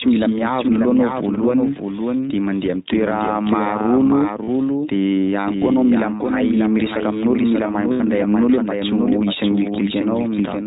tsy tsy mila miavona aloha anao voalohany de mandeha am'toera maro olo de agny koa anao mila mahay miresaka amin'olo, mila mahay mifandray amin'olo mba tsy ho hisy hagnilikiliky anao am'raha